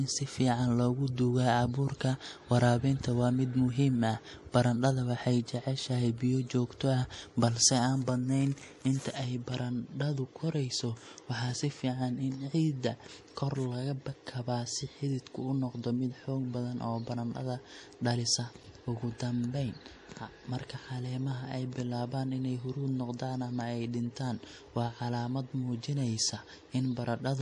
in si fiican loogu duugaa abuurka. Waraabinta waa mid muhiim ah – barandhada waxay jeceshahay biyo joogto ah, balse aan badnayn. Inta ay barandhadu korayso, waxaa fiican in ciidda kor laga kabaa si xididku u noqdo mid xoog badan oo barandho badan dhalisa. Ugu dambeyn, marka caleemaha ay bilaabaan inay huruud noqdaan ama ay dhintaan, waa calaamad muujinaysa in barandhadu bislaatay. Markaas ayaa la goosan karaa, si taxaddar leh oo aan waxyeello loogu geysan. Barandhada beeraheedu waa farxad iyo faa’iido. Haddii si sax ah loo beero, waxay noqon kartaa il dhaqaale